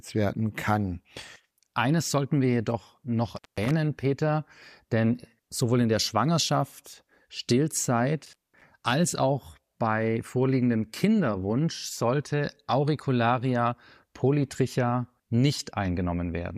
werden kann. Eines sollten wir jedoch noch erwähnen, Peter, denn sowohl in der Schwangerschaft, Stillzeit als auch bei vorliegendem Kinderwunsch sollte Auricularia polytricha nicht eingenommen werden.